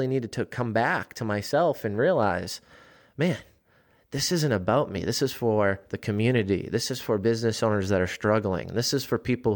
needed to come back to myself and realize, man, this isn't about me. This is for the community. This is for business owners that are struggling. This is for people